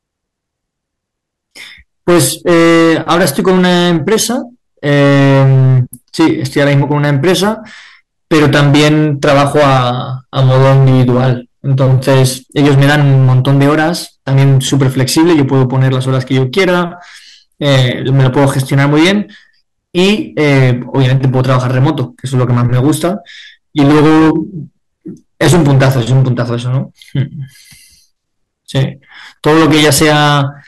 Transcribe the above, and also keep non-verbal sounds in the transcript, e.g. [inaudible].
Pues eh, ahora estoy con una empresa, eh, sí, estoy ahora mismo con una empresa, pero también trabajo a, a modo individual. Entonces, ellos me dan un montón de horas, también súper flexible, yo puedo poner las horas que yo quiera, eh, me lo puedo gestionar muy bien y eh, obviamente puedo trabajar remoto, que eso es lo que más me gusta. Y luego es un puntazo, es un puntazo eso, ¿no? [laughs] Mm, Sí. Todo lo que ya sea